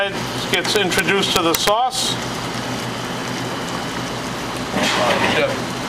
gets introduced to the sauce.